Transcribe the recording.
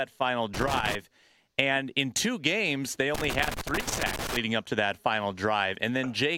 that final drive. And in two games, they only had three sacks leading up to that final drive. And then Jake